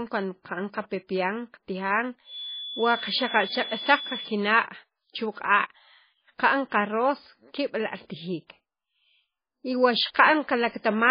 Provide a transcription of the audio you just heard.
e qab'an qa pepian katijan wa xa chaq'jsaj kinaq' chu' q'a' qa'n qarroz ke' b'la' ritijiik y wa xaqa'n qalaktamal